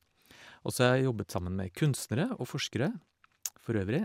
Og så har jeg jobbet sammen med kunstnere og forskere for øvrig.